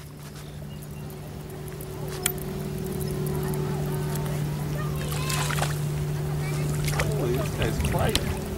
Holy, this guy's